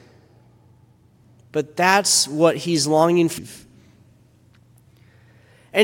But that's what he's longing for receive. And,